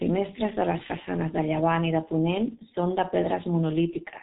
finestres de les façanes de llevant i de ponent són de pedres monolítiques.